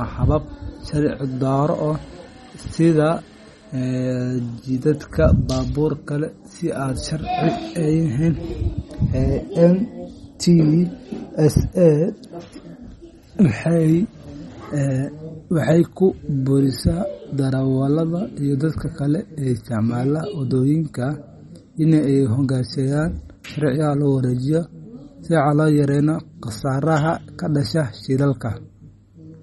habab sharci darro ah sida jiiditaanka baabuur kale si aan sharci ahayn. NTSA waxay ku boorisaa darawalada iyo dadka kale ee isticmaala waddooyinka in ay u hoggaansamaan sharciga si loo yareeyo khasaaraha ka dhasha shilalka.